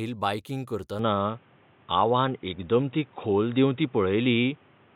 biking करतना आवान एकदम ती खोल देंवती पळयली